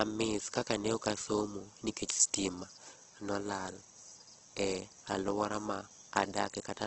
miss, kaka ne ok asomo nikech stima nolal e alwora ma adake kata